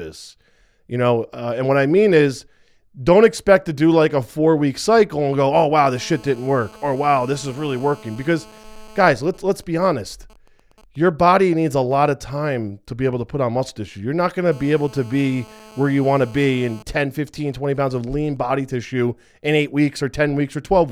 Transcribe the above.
this, you know. Uh, and what I mean is, don't expect to do like a four week cycle and go, oh wow, this shit didn't work, or wow, this is really working. Because, guys, let's let's be honest, your body needs a lot of time to be able to put on muscle tissue. You're not going to be able to be where you want to be in 10, 15, 20 pounds of lean body tissue in eight weeks or 10 weeks or 12